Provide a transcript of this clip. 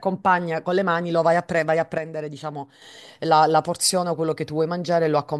accompagna con le mani, lo vai a, pre- vai a prendere, diciamo, la, la porzione o quello che tu vuoi mangiare e lo